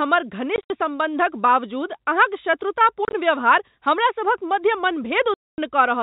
हमर घनिष्ठ सम्बन्धक बावजूद अहाँक शत्रुतापूर्ण व्यवहार हमरासभक मध्य मनभेद उत्पन्न कऽ